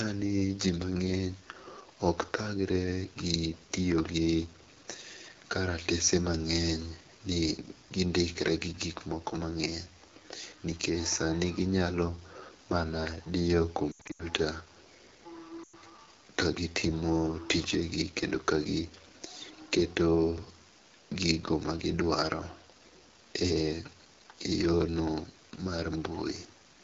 sani ji mang'eny ok thagre gi tiyo gi kalatese mang'eny, gindikre gi gik moko mang'eny nikech sani ginyalo mana diyo kompiuta ka gitimo tije gi kendo ka giketo gigo magidwaro eyorno mar mbui.